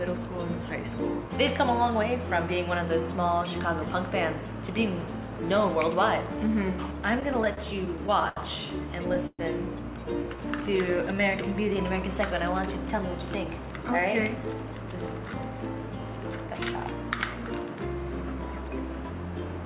middle school and high school. They've come a long way from being one of those small Chicago punk bands to being known worldwide. Mm-hmm. I'm gonna let you watch and listen to American Beauty and American Psycho, and I want you to tell me what you think. All right? okay.